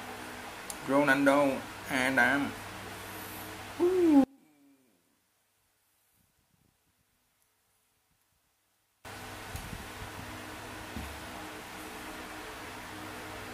Ronaldo Adam uh.